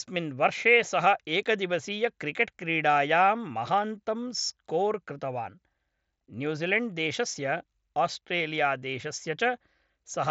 तस्मिन् वर्षे सः एकदिवसीयक्रिकेट् क्रीडायां महान्तं स्कोर् कृतवान्, न्यूज़िलेण्ड्देशस्य, आस्ट्रेलियादेशस्य च